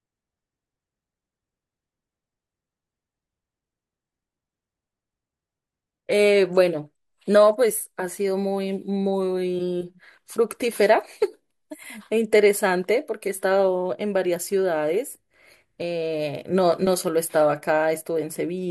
eh, bueno, no, pues ha sido muy, muy fructífera e interesante porque he estado en varias ciudades. Eh, no, no solo estaba acá, estuve en Sevilla,